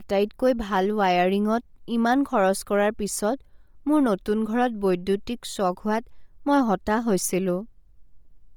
আটাইতকৈ ভাল ৱায়াৰিংত ইমান খৰচ কৰাৰ পিছত, মোৰ নতুন ঘৰত বৈদ্যুতিক শ্বক হোৱাত মই হতাশ হৈছিলো।